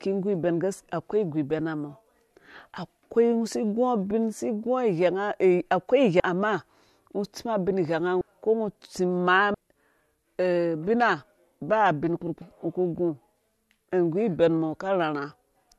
ki ingu ibɛn gaskiya akoi igu ibɛna mɔ akoi ungo usi iguɔ ubin si iguɔ ighɛnga akoi ighaenga ame ungo utsim abin ighaɛngango ko ungo utsim umaa ubina baa ubin kpurkpi ungo ku ugu umɛn igu ibɛn mɔ karharha